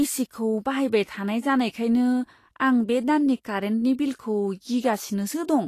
ए.सि.खौ बाहायबाय थानाय जानायखायनो आं बे दाननि कारेन्टनि बिलखौ गिगासिनोसो दं।